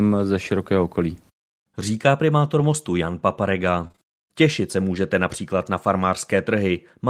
ze širokého okolí. Říká primátor mostu Jan Paparega. Těšit se můžete například na farmářské trhy,